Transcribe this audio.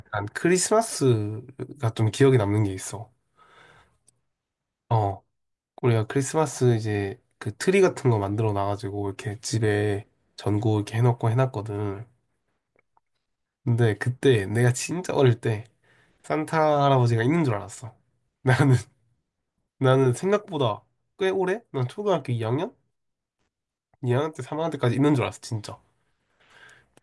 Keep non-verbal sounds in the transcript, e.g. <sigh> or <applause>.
약간 크리스마스가 좀 기억에 남는 게 있어. 어, 우리가 크리스마스 이제 그 트리 같은 거 만들어 놔가지고 이렇게 집에 전구 이렇게 해놓고 해놨거든. 근데 그때 내가 진짜 어릴 때 산타 할아버지가 있는 줄 알았어. 나는 <laughs> 나는 생각보다 꽤 오래? 난 초등학교 2학년? 2학년 때 3학년 때까지 있는 줄 알았어, 진짜.